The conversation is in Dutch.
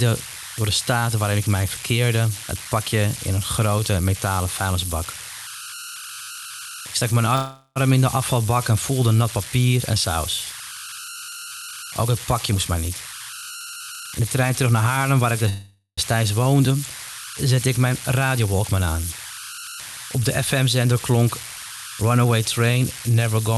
door de staat waarin ik mij verkeerde het pakje in een grote metalen vuilnisbak. Ik stak mijn arm in de afvalbak en voelde nat papier en saus. Ook het pakje moest mij niet. In de trein terug naar Haarlem, waar ik destijds woonde, zette ik mijn radio Walkman aan. Op de FM-zender klonk Runaway Train, Never